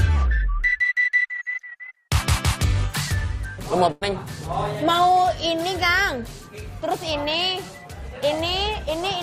mau apa, Neng? Mau ini, Kang. Terus ini, ini, ini,